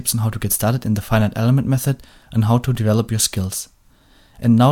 tips on how to get started in the finite element method and how to develop your skills. And now,